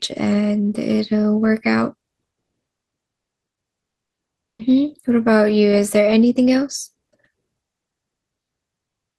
and it'll work out. hmm What about you? Is there anything else?